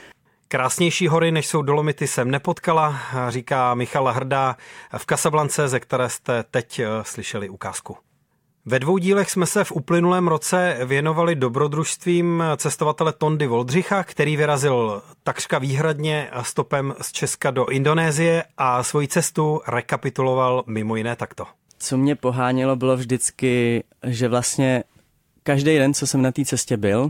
Krásnější hory, než jsou Dolomity, jsem nepotkala, říká Michala Hrdá v Kasablance, ze které jste teď eh, slyšeli ukázku. Ve dvou dílech jsme se v uplynulém roce věnovali dobrodružstvím cestovatele Tondy Voldřicha, který vyrazil takřka výhradně stopem z Česka do Indonésie a svoji cestu rekapituloval mimo jiné takto. Co mě pohánělo bylo vždycky, že vlastně každý den, co jsem na té cestě byl,